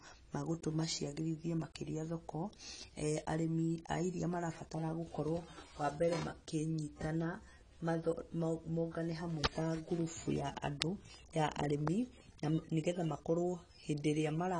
ma gũtũma ciagĩrithie makĩria thoko, arĩmi a iria marabatara gũkorwo wa mbere makĩnyitana mongane hamwe ta ngurubu ya andũ, ya arĩmi na nĩ getha makorwo hĩndĩ ĩrĩa